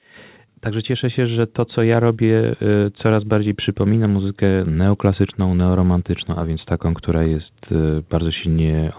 Także cieszę się, że to, co ja robię, y, coraz bardziej przypomina muzykę neoklasyczną, neoromantyczną, a więc taką, która jest y, bardzo silnie